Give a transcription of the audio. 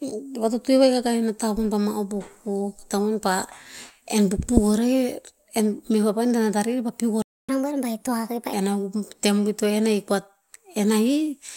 Vatotoe vahik akah ina tavon pah ma o pukpuk. Tavon pah en pukpuk o rer, en, meh papan hikta nat arer i pa piuk rabuer ba e toa. tem po i to en ahik po, en ahik,